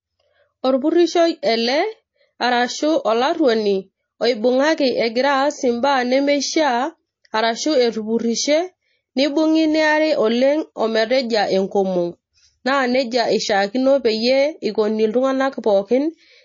Orpurishoi ele arashu olaruoni oibungaki egira aas imbaa nemeishiaa arashu etupurishe nibungi niari oleng ometejia enkomom . naa nejia eishiaakino peyie eikoni iltunganak pookin